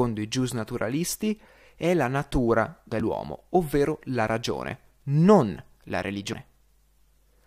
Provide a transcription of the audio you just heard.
i naturalisti, è la natura dell'uomo, ovvero la ragione, non la religione.